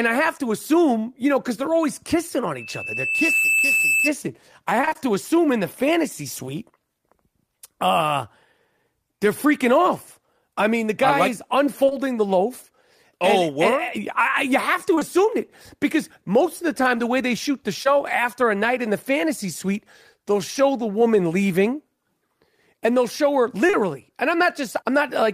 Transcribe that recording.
I have to assume, you know, because they're always kissing on each other. They're kissing, kissing, kissing. I have to assume in the fantasy suite, uh, they're freaking off. I mean, the guy like- is unfolding the loaf. Oh, what? you have to assume it because most of the time, the way they shoot the show after a night in the fantasy suite, they'll show the woman leaving, and they'll show her literally. And I'm not just I'm not like